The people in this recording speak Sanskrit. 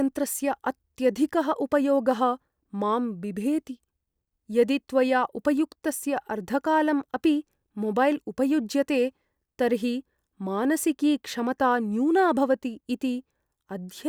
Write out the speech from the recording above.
यन्त्रस्य अत्यधिकः उपयोगः मां बिभेति, यदि त्वया उपयुक्तस्य अर्धकालम् अपि मोबैल् उपयुज्यते, तर्हि मानसिकी क्षमता न्यूना भवति इति